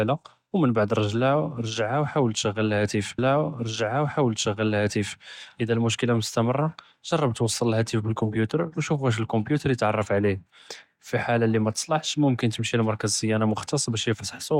ו מן בעד רג׳עהא ו חאוול תשע׳ל אלהאתף, אלא אלמשכּלה מסתמרה ג׳רב תוצַל אלהאתף ב־אלכּומפיוטר ו תשוף ואש אלכּומפיוטר יתערף עליה, פי חאלת לא מתצלחש מומכן תמשי למרכּז צִיאנה מֻכתץ באש יפחצוה